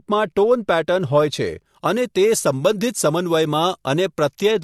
સ્વરૂપમાં tone pattern હોય છે અને તે સંબંધિત સમન્વયમાં અને પ્રત્યય